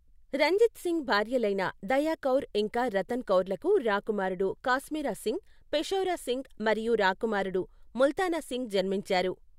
రంజిత్ సింగ్ భార్యలైన దయా కౌర్ ఇంకా రతన్ కౌర్లకు రాకుమారుడు కాశ్మీరా సింగ్, పెషౌరా సింగ్ మరియు రాకుమారుడు ముల్తానా సింగ్ జన్మించారు.